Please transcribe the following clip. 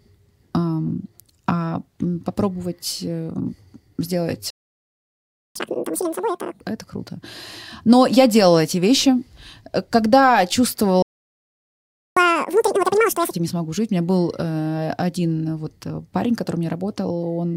А попробовать э, сделать шаг там усилие над собой, это, это круто. Но я делала эти вещи. Э, когда чувствовала внутренне, ну вот я понимала, что я с этим не смогу жить, у меня был э, один вот э, парень, который мне работал, он